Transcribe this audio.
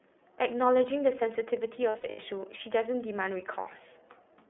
acknowledging the sensitivity of the issue she doesn't demand recourse